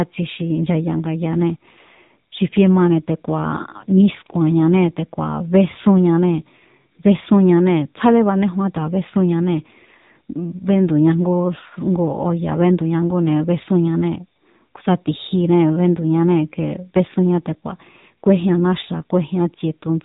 xi nchaya nga̱yaanée̱ xi fie mane̱ te̱ku̱a̱ nísku̱a̱nñanée̱ te̱ku̱a̱ bésúnñanée̱, bésúnñanée̱ tsjádé banéjuán te̱ku̱a̱ bésúnñanée̱, béndu̱ña ngú ss, ngu oya̱ bendu̱ña ngúne̱ besúnñanée̱, ku̱ sa ti̱jinée̱ béndu̱ñanee̱ ike besúnñá te̱ku̱a̱ kúéjian náxa̱ kúéjian ítsie tuntsjú